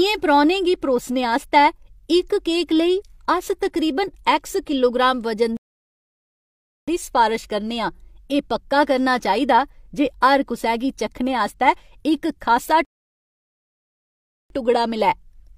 परौह्नें गी परोसने आस्तै इक केक लेई, अस तकरीबन ऐक्स किलोग्राम वजन दी सफारश करने आं। एह् पक्का करना चाहिदा जे हर कुसै गी चक्खने आस्तै इक खासा टुगड़ा मिलै।